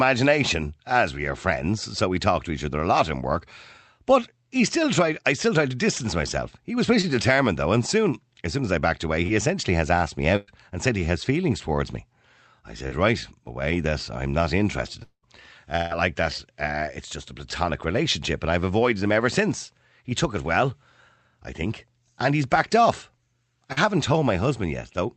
imagination, as we are friends, so we talk to each other a lot in work, but he still tried I still tried to distance myself. He was pretty determined though, and soon as soon as I backed away, he essentially has asked me out and said he has feelings towards me. I said, right, away that I'm not interested Uh, like that, uh, it's just a platonic relationship, and I've avoided him ever since. He took it well, I think, and he's backed off. I haven't told my husband yet, though,